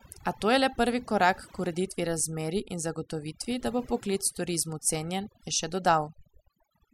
A to je le prvi korak k ureditvi razmerij in zagotovitvi, da bo poklic v turizmu cenjen, je še dodal.